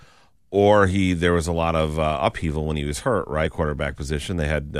or he there was a lot of uh, upheaval when he was hurt right quarterback position. They had